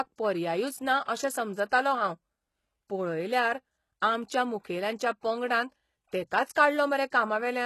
पर्यायूच ना अशें समजतालों हांव, पळयल्यार आमच्या मुखेल्यांच्या पंगडान तेकाच काडलो मरे कामावेल्यान.